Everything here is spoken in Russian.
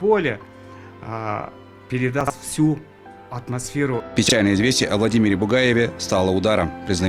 поле, передаст всю атмосферу. Печальное известие о Владимире Бугаеве стало ударом, признается